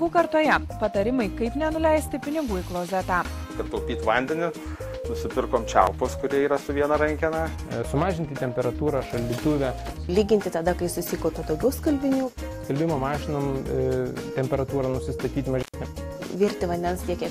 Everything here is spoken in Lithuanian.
kartoje - patarimai, kaip nenuleisti pinigų į klozetą. Kad taupyti vandenį, nusipirkom čiaupus, kurie yra su viena rankena. E, sumažinti temperatūrą šaldytuvę. Lyginti tada, kai susikaupa daugiau skalbinių. Skalbimo mašinom e, temperatūrą nusistatyti mažesnę. Virti vandens tiek, kiek